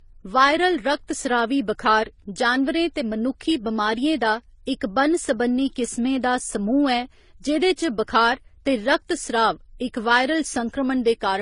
viral रक्तस्रावी बखार जानवरें ते मनुक्खी बमारियें दा इक बन्न सबन्नी किस्में दा समूह् ऐ जेह्‌‌‌दे च बखार ते रक्तस्राव इक वायरल संक्रमण दे कारण